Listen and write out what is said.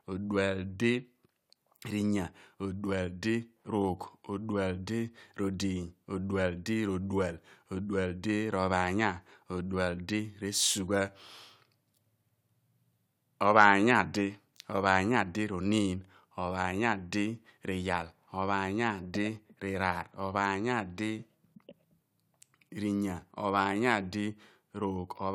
odual di r'inya odual di r'oogh odual di r'odiiny odual di r'odual odual di r'ophaanya odual di r'esugha ophaanya di ophaanya di r'oniin ophaanya di r'iyal ophaanya di r'iraar ophaanya di r'inya ophaanya di r'oogh